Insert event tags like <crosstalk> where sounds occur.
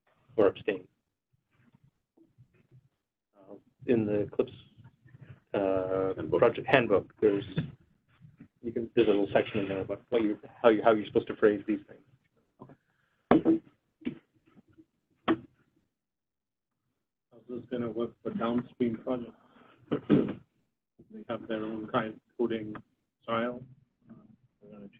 or abstain in the CLIPS uh, handbook. project handbook, there's you can there's a little section in there about what you how you how you're supposed to phrase these things. How's this gonna work for downstream projects? <clears throat> they have their own kind of coding style. They're gonna